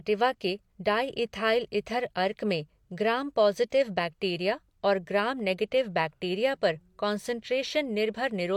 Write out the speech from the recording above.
sativa के diethyl ether अर्क में ग्राम पॉज़िटिव बैक्टीरिया और ग्राम नेगेटिव बैक्टीरिया पर कॉन्सन्ट्रेशन निर्भर